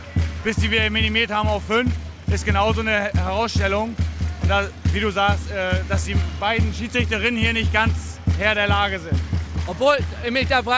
bis die wir minimiert haben auf fünf, ist genauso eine Herausstellung. Und da, wie du sagst, äh, dass die beiden Schiedsrichterinnen hier nicht ganz Herr der Lage sind. Obwohl,